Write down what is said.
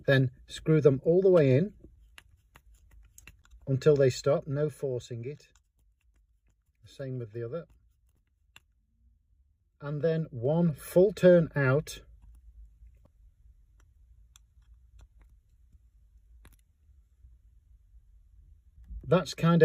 then screw them all the way in until they stop, no forcing it. The same with the other. And then one full turn out That's kind